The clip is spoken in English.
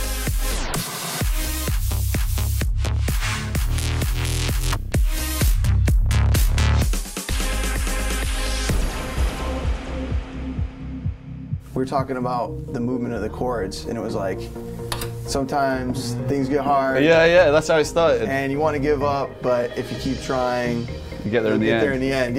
we were talking about the movement of the chords, and it was like sometimes things get hard. Yeah, yeah, that's how it started. And you want to give up, but if you keep trying, you get there in the get end. there in the end.